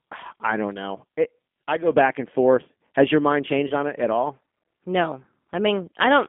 I don't know. It, I go back and forth. Has your mind changed on it at all? No. I mean, I don't